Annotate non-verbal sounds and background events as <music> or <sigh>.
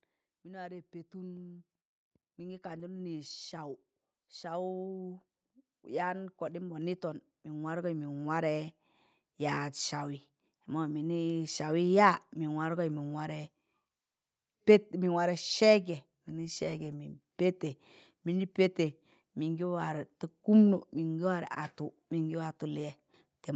mịnị warẹ pẹẹtụn mịngị kanzọn nịịz saụ saụ yaan kọɗịịm mọ nịịtọn mịn wargọị mịn warẹ yaat saụ mọ minị saụ yaa mịn wargọị mịn warẹ, pẹt mịn wargẹ sẹẹgẹ mịnị sẹẹgẹ mịn pẹẹtẹ mịnị pẹẹtẹ mịngị war ta kụụmnụ mịngị warẹ atọ <noise> mịngị watọ lịyẹ tị